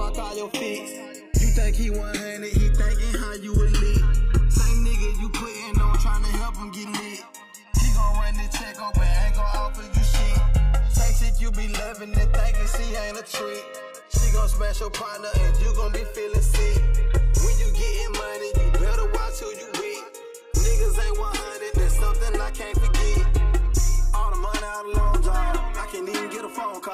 rock all your fits. You think he 100, he thinking how you elite. Same nigga you puttin' on, trying to help him get lit. He gon' run the check up and ain't gon' offer you shit. Same chick you be loving and thinking she ain't a trick. She gon' smash your partner and you gon' be feeling sick. When you gettin' money, you better watch who you with. Niggas ain't 100, that's something I can't forget. All the money out of long job, I can't even get a phone call.